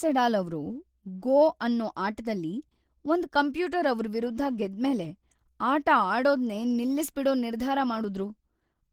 Sedol ಅವ್ರು "Go" ಅನ್ನೋ ಆಟದಲ್ಲಿ ಒಂದ್ ಕಂಪ್ಯೂಟರ್ ಅವ್ರ್ ವಿರುದ್ಧ ಗೆದ್ಮೇಲೆ ಆಟ ಆಡೋದ್ನೇ ನಿಲ್ಲಿಸ್ಬಿಡೋ ನಿರ್ಧಾರ ಮಾಡುದ್ರು.